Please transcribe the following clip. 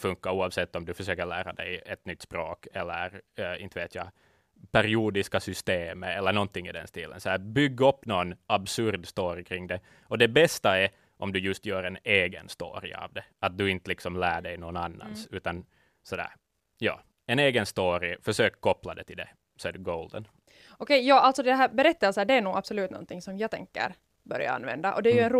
funka oavsett om du försöker lära dig ett nytt språk eller, eh, inte vet jag, periodiska system eller någonting i den stilen. Så här, bygg upp någon absurd story kring det. Och det bästa är om du just gör en egen story av det, att du inte liksom lär dig någon annans, mm. utan sådär, ja, en egen story, försök koppla det till det, så är du golden. Okej, okay, ja alltså det här berättelser, det är nog absolut någonting som jag tänker börja använda, och det är ju en mm.